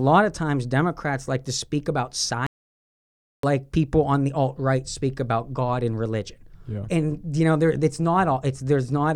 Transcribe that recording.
lot of times, Democrats like to speak about science like people on the alt right speak about God and religion. Yeah. And, you know, there, it's not all, it's, there's not